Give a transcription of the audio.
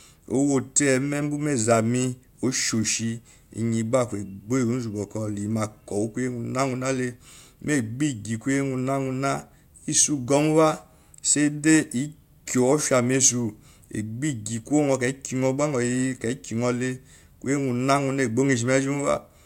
owo tei boko emen bume zami okyomo iyem gba aku egba iyi kokur onzu iyi makyo wu koye ngnana le mo egbo igi ko ye ngo nama isa ugóúmo bá saide ikyo osie masu egbo iigi konyo kekinyo le kuyengnana egba nyo ishi meji moba